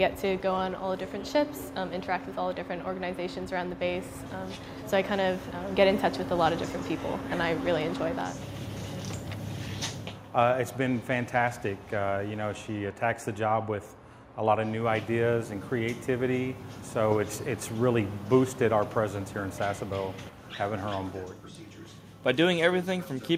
get to go on all the different ships, um, interact with all the different organizations around the base. Um, so I kind of um, get in touch with a lot of different people, and I really enjoy that. Uh, it's been fantastic. Uh, you know, she attacks the job with a lot of new ideas and creativity. So it's, it's really boosted our presence here in Sasebo, having her on board. By doing everything from